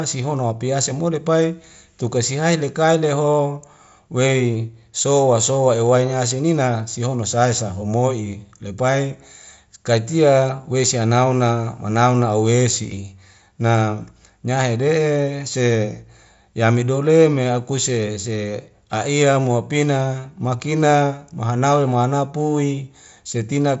sihono apiase mole pai tuka sehai lekai leho wei soa soa ewai niasinina sihona sae sa homo'i lepai kaitia weisi anau na namauna awesi'i na nya hede'e se yamidole me akuse se a'iya mo'apina makina mahanau i mahanau pui setina